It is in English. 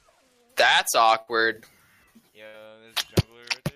That's awkward. Yeah, there's a jungler right